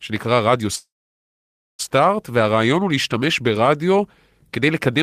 שנקרא רדיו סטארט, והרעיון הוא להשתמש ברדיו כדי לקדם